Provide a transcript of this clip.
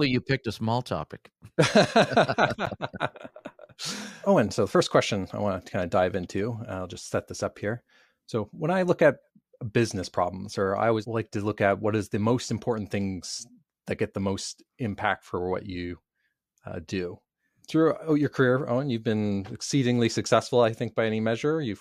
you picked a small topic. Owen, oh, so the first question I want to kind of dive into, I'll just set this up here. So, when I look at business problems, or I always like to look at what is the most important things that get the most impact for what you uh, do. Throughout oh, your career, Owen, you've been exceedingly successful, I think, by any measure. You've